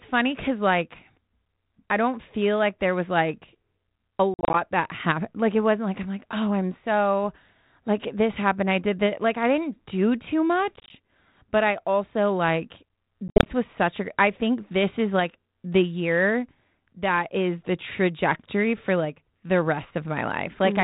funny cuz like I don't feel like there was like a lot that happened. Like it wasn't like I'm like, "Oh, I'm so like this happened. I did that." Like I didn't do too much but I also like this was such a I think this is like the year that is the trajectory for like the rest of my life. Like mm-hmm.